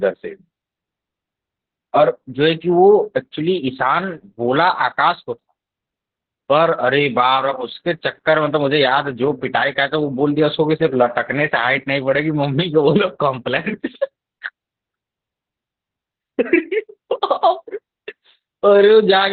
उधर से और जो है कि वो एक्चुअली ईशान बोला आकाश को था पर अरे बाप रे उसके चक्कर में तो मुझे याद है, जो पिटाई का था वो बोल दिया उसको कि सिर्फ लटकने से हाइट नहीं बढ़ेगी मम्मी को बोलो कंप्लेंट और वो जाके